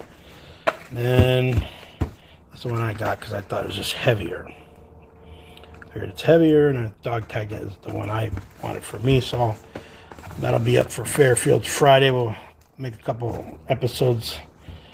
And that's the one I got because I thought it was just heavier. I figured it's heavier and I dog tagged it as the one I wanted for me. So that'll be up for Fairfield Friday. We'll make a couple episodes.